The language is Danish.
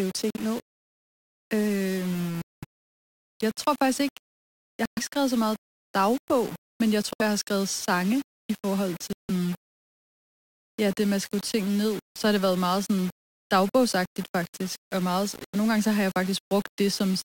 ting ned? Øhm, jeg tror faktisk ikke, jeg ikke skrevet så meget dagbog, men jeg tror, jeg har skrevet sange i forhold til sådan, ja, det med at skrive ting ned. Så har det været meget sådan dagbogsagtigt faktisk, og meget, nogle gange så har jeg faktisk brugt det som